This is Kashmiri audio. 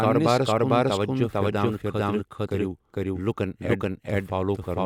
پنٛنِس کارٕبارس کُن توجہ پھِرناونہٕ خٲطرٕ کٔرِو لُکن 'اٮ۪ڈ' تہٕ 'فالو' کَرُن